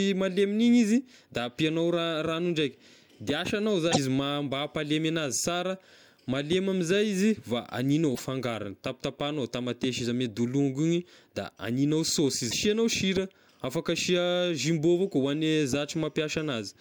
malemin'ny igny izy da ampiagnao ra- ragno ndraika, dignasagnao zashy izy ma- mba hampalemy anazy sara, malemy amizay izy va haninao fangarony, tapatapahignao tamatesy izy ame dolongo igny da agnignao sôsy asiagnao sira, afaka asia jumbo avao koa hoan'ny zatra mampiasa anazy,